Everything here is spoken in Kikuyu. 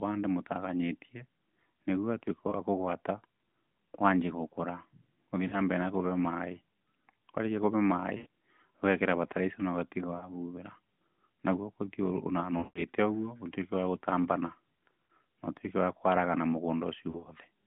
mũbande mũtaganyĩtie nĩguo watũĩka wa kũgwata wanjie gũkũra ũthiĩ mbere na kubeo maĩĩ. Warĩkia kũbe maĩĩ ũgekĩra bataraitha na ũgatiga wabubĩra naguo ũkũthiĩ ũnanũkĩte ũguo ũtuĩke wa gũtambana na ũtuĩke wa kwaragana mũgũnda ũcio wothe.